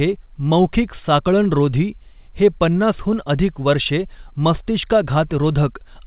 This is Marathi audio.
मौखिक साकळणरोधी, हे पन्नास हून अधिक वर्षे मस्तिष्काघातरोधक